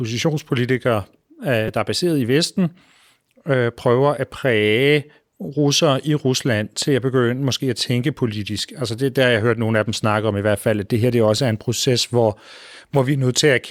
oppositionspolitiker, øh, der er baseret i Vesten, øh, prøver at præge russere i Rusland til at begynde måske at tænke politisk. Altså det er der, jeg har hørt nogle af dem snakke om i hvert fald, at det her det også er en proces, hvor, hvor vi er nødt til at